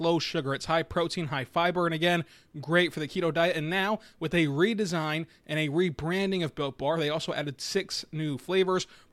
low sugar, it's high protein, high fiber, and again, great for the keto diet. And now, with a redesign and a rebranding of Built Bar, they also added six new flavors